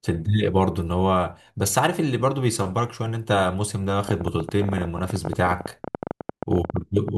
تتضايق برضه ان هو بس عارف اللي برضه بيصبرك شوية ان انت الموسم ده واخد بطولتين من المنافس بتاعك وفي وفي